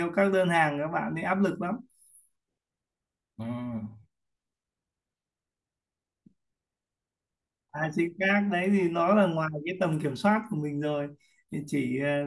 theo các đơn hàng các bạn ấy áp lực lắm Ừ. À, chị các đấy thì nó là ngoài cái tầm kiểm soát của mình rồi thì chỉ ờ,